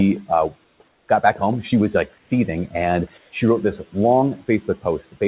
she uh, got back home. She was like seething, and she wrote this long Facebook post